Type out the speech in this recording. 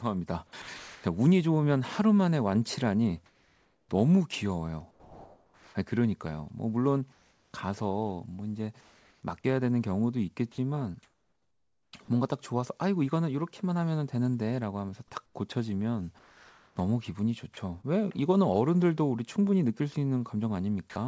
죄송합니다. 자, 운이 좋으면 하루 만에 완치라니 너무 귀여워요. 아니 그러니까요. 뭐 물론 가서 뭐 이제 맡겨야 되는 경우도 있겠지만 뭔가 딱 좋아서 아이고 이거는 이렇게만 하면 되는데라고 하면서 딱 고쳐지면 너무 기분이 좋죠. 왜 이거는 어른들도 우리 충분히 느낄 수 있는 감정 아닙니까?